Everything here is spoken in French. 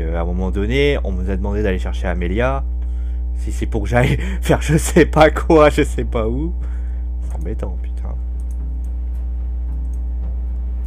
Euh, à un moment donné, on nous a demandé d'aller chercher Amélia. Si c'est pour que j'aille faire je sais pas quoi, je sais pas où. C'est embêtant, putain.